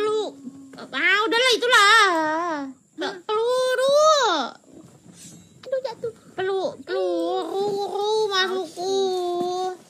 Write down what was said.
peluru. Ah, udahlah itulah. pelu peluru masukku.